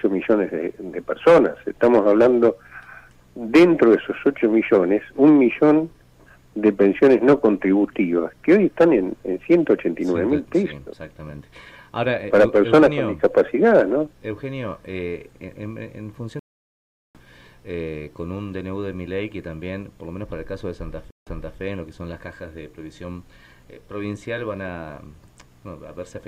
millones de, personas, estamos hablando dentro de esos 8 millones, un millón de pensiones no contributivas, que hoy están en, 189 mil pesos. exactamente. Ahora, eh, para personas con discapacidad, ¿no? Eugenio, eh, en función eh, con un DNU de mi ley que también, por lo menos para el caso de Santa Fe, en lo que son las cajas de previsión eh, provincial, van a, verse